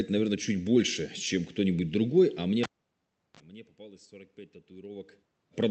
наверное, чуть больше, чем кто-нибудь другой, а мне Мне попалось 45 татуировок продавана.